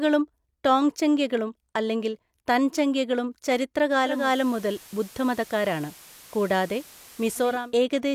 ടോങ്‌ചംഗ്യകളും അല്ലെങ്കിൽ തൻചംഗ്യകളും ചരിത്രകാലം മുതൽ ബുദ്ധമതക്കാരാണ്, കൂടാതെ മിസോറാമിൽ ഏകദേശം